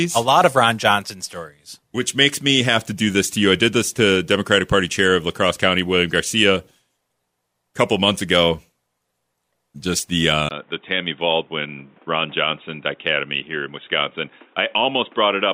A lot of Ron Johnson stories, which makes me have to do this to you. I did this to Democratic Party Chair of La Crosse County William Garcia couple months ago, just the uh, the Tammy Baldwin Ron Johnson dichotomy here in Wisconsin. I almost brought it up.